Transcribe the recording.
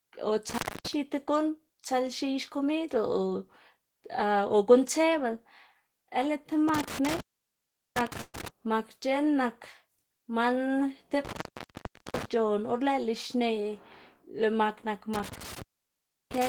o ti guꞌn tsiꞌlx̱iꞌx xkomiꞌdlá o a guꞌntseꞌblá, ñale tib mak c̲h̲eꞌn nak man tipta c̲h̲on or lëꞌlá xneꞌ, lëꞌ mak nak